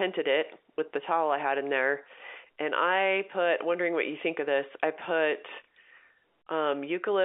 tented it with the towel I had in there. And I put, wondering what you think of this, I put um,